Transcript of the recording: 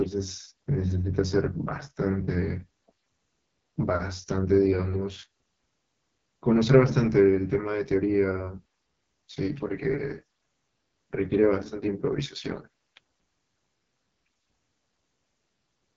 Entonces necesita ser bastante, bastante, digamos, conocer bastante el tema de teoría, sí, porque requiere bastante improvisación.